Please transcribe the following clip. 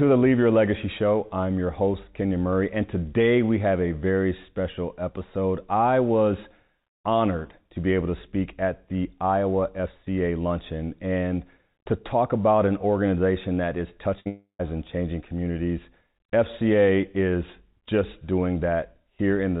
the Leave Your Legacy Show. I'm your host, Kenyon Murray, and today we have a very special episode. I was honored to be able to speak at the Iowa FCA luncheon and to talk about an organization that is touching lives and changing communities. FCA is just doing that here in